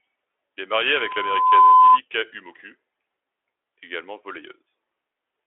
Il est marié avec l'américaine Lily Kahumoku, également volleyeuse.